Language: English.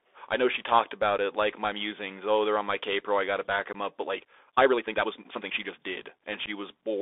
I know she talked about it like my musings. Oh, they're on my Kaypro. I got to back them up, but like I really think that was something she just did, and she was bored,